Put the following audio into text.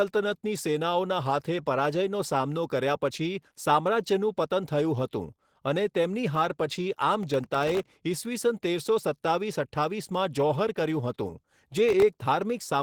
સલ્તનતની સેનાઓના હાથે પરાજયનો સામનો કર્યા પછી સામ્રાજ્યનું પતન થયું હતું, અને તેમની હાર પછી આમ જનતાએ ઈસવીસન તેરસો સત્તાવીસ અઠ્ઠાવીસમાં જૌહર કર્યું હતું, જે એક ધાર્મિક